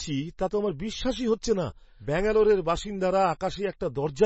তা তো আমার বিশ্বাসই হচ্ছে না! ব্যাঙ্গালোরের বাসিন্দারা আকাশে একটা দরজা